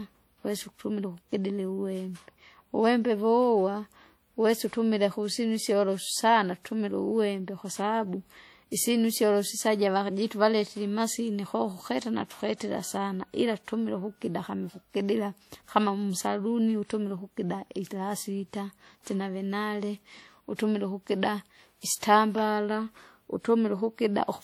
wesa ukutumila ukukidira iuwembe, uwembe voowa, uwese utumile kusyinu syolosu sana tumila uwembe kwasababu, isyinu syolo sisaja vakajitu valetire imasine koo kuketa natuketira sana ila tutumila ukukida kama ukukidira, kama msaluni utumila ukukida ilasita. Tinavenale, utumila ukukida, istambala, utumile ukukida